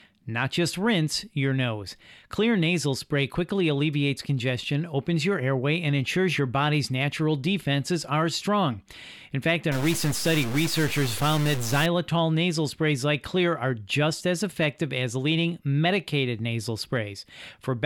not just rinse your nose. Xlear nasal spray quickly alleviates congestion, opens your airway, and ensures your body's natural defenses are strong. In fact, in a recent study, researchers found that xylitol nasal sprays like Xlear are just as effective as leading medicated nasal sprays. For